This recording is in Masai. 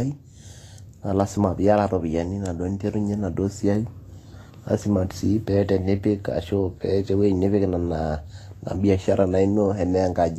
naa lasima piata iropiyiani naduo ninterunyie enaduo siai lasima sii peeta enipik ashu peeta ewueji nipik nena ina biashara naa ino enaa enkaji